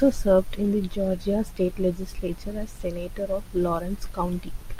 served in the Georgia state legislature as Senator of Laurens County.